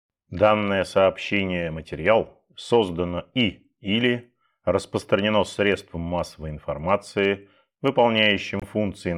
Данное сообщение материал создано и или распространено средством массовой информации, выполняющим функции